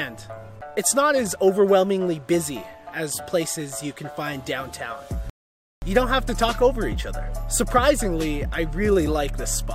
band. It's not as overwhelmingly busy as places you can find downtown. You don't have to talk over each other. Surprisingly, I really like this